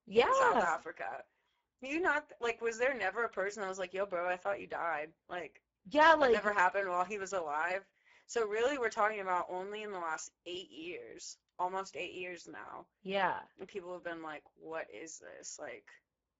Yeah, South Africa. You not like was there never a person that was like, "Yo, bro, I thought you died." Like, yeah, like never happened while he was alive. So really, we're talking about only in the last eight years, almost eight years now. Yeah. And people have been like, "What is this?" Like.